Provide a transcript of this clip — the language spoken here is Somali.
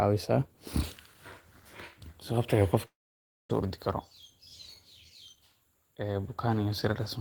ucawisa, sababta oo ah qofka soo ordi Karo, bukaan iyo sariir